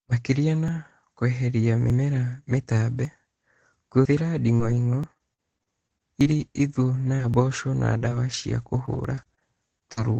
Makĩria na kwehelia mĩmera mĩtambe, kũthĩra ding'oing'o irĩ ũthũ na mbũca na dawa cia kũhuhĩra tũrũgi